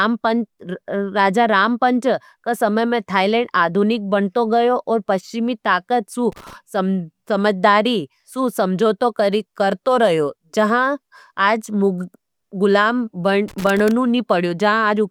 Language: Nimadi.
रामपंच का समय में थाइलेंड आधुनिक बनतो गयो और पश्चिमी ताकत सु समझदारी सु समझोतो करी करतो रहयो। जहाँ आज मुग गुलाम बननू नी